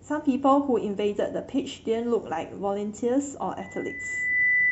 some people who invaded the pitch didn't look like volunteers or athletes